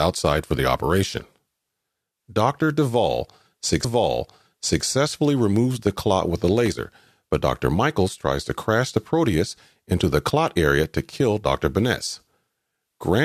outside for the operation. Dr. Duval successfully removes the clot with a laser, but Dr. Michaels tries to crash the Proteus into the clot area to kill Dr. Benes. Grant